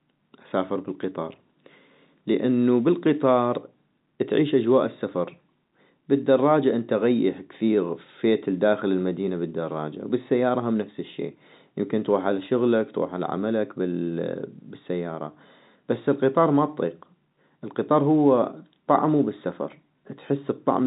اسافر بالقطار - لانو بالقطار تعيش اجواء السفر، بالدراجة انت غيح كثيغ فيتل داخل المدينة بالدراجة، وبالسيارة هم نفس الشي، يمكن تغوح على شغلك تغوح على عملك بال بالسيارة، بس القطار ما اطيق - القطار هو طعمو بالسفر، تحس بطعم